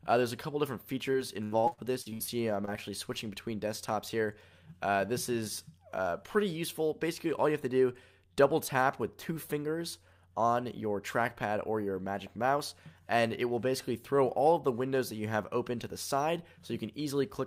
Uh, there's a couple different features involved with this. You can see I'm actually switching between desktops here. Uh, this is uh, pretty useful. Basically all you have to do, double tap with two fingers on your trackpad or your magic mouse and it will basically throw all of the windows that you have open to the side so you can easily click